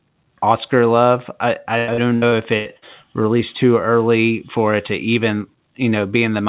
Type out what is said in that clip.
Oscar love. I I, don't know if it released too early for it to even you know be in the